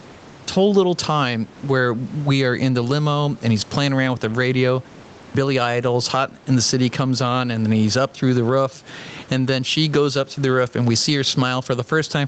this whole little time where we are in the limo and he's playing around with the radio Billy Idol's Hot in the City comes on and then he's up through the roof and then she goes up to the roof and we see her smile for the first time